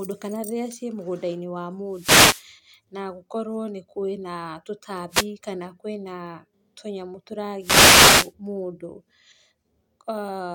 mũndũ kana rĩrĩa ciĩ mũgũnda-inĩ wa mũndũ na gũkorwo kwĩna tũtambi kana kwĩna tũnyamũ tũragia mũndũ, aah